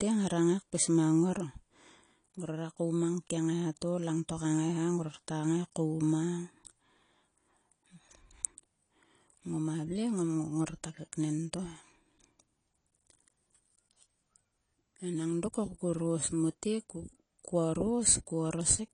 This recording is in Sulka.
ngara ngai kpis mang ngor. Ngrora koum mang ke ngaiha to. Langto ka ngaiha ngrora ngai koum mang. Ngoma vle ngorta keknen to he. Enang dok. ko ros mote. Ko ros. ko oresek